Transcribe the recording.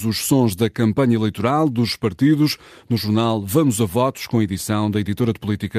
os sons da campanha eleitoral dos partidos no jornal Vamos a Votos, com edição da editora de política